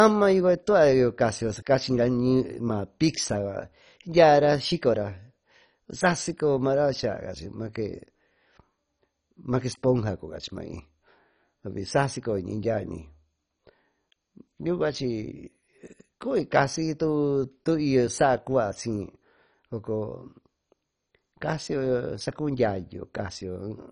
amayo tuvayo casiyo piksa yucua dyara skicora sasi coyo mara cuaca cachi make esponga cuvi cachi mai sasi coyoñi dyiañi yuu cui casi tu iyo soco casiyo sacubi diayu casiy